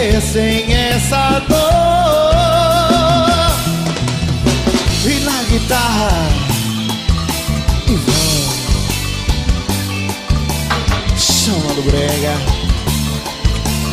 Sem essa dor E na guitarra E vão Chama do brega